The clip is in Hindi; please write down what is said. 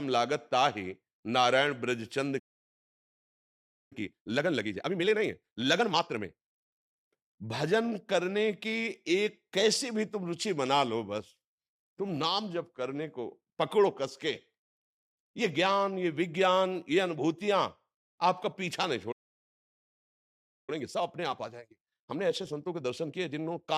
लागत ता ही नारायण ब्रजचंद की लगन लगी जाए अभी मिले नहीं है लगन मात्र में भजन करने की एक कैसी भी तुम रुचि बना लो बस तुम नाम जब करने को पकड़ो कसके ये ज्ञान ये विज्ञान ये अनुभूतियां आपका पीछा नहीं छोड़ेंगे सब अपने आप आ जाएंगे हमने ऐसे संतों के दर्शन किए जिन्हों का